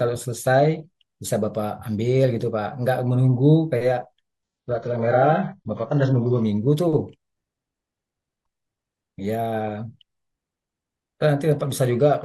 kalau selesai bisa Bapak ambil gitu Pak. Nggak menunggu kayak surat tilang merah. Bapak kan harus menunggu dua minggu tuh. Iya. Kan nanti Bapak bisa juga